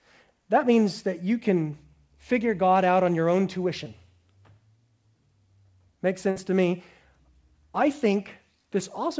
That means that you can figure God out on your own tuition. Makes sense to me. I think this also